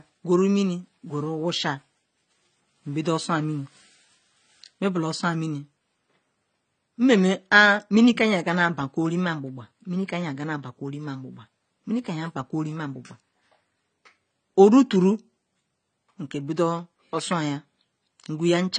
nu mini nbedol sun mini nuien mel a mini kam ya ban kwo nu rimen amgbobal nu rimi amgboba oro turu